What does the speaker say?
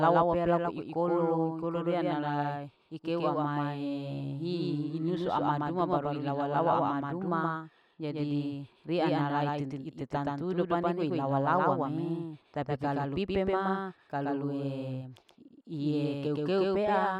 lawa pea laku ikolo. ikolo rea nala ikeu amala hihi nusu ama duma baru lawa. lawa ama duma riana lai ite natudo paniko ilawa. lawame tapi kalu pipe ma kalue iye keu. keu pea